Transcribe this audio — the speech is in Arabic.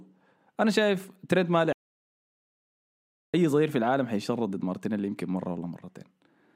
انا شايف تريد ما لعب اي ظهير في العالم حيشرط ضد مارتينيلي يمكن مره ولا مرتين